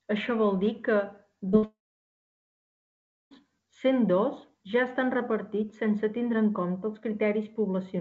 Això vol dir que, dels cent dos ja estan repartits sense tindre en compte els criteris poblacionals.